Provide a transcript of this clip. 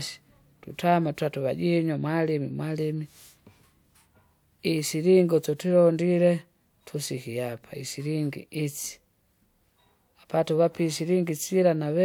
tutama twatuvajinyo malimi malimi, isilinga uso tulondile, tusiki apa isilingi isi. Apatuvape ishiringi sila